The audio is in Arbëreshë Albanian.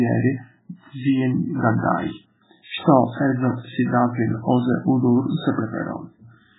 lëri të ziejnë ngadalë. Shto erëza si dafinë ose hudhër nëse preferon.